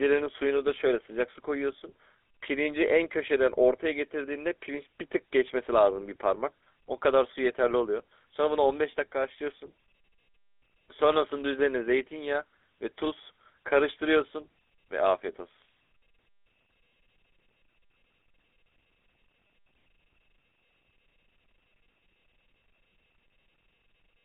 Tencerenin suyunu da şöyle sıcak su koyuyorsun. Pirinci en köşeden ortaya getirdiğinde pirinç bir tık geçmesi lazım bir parmak. O kadar su yeterli oluyor. Sonra bunu 15 dakika haşlıyorsun. Sonrasında üzerine zeytinyağı ve tuz karıştırıyorsun ve afiyet olsun.